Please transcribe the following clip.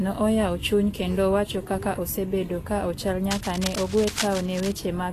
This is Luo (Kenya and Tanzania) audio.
no oyawo chuny kendo wacho kaka osebedo ka ochal nyaka ne ogwe tao ne weche mag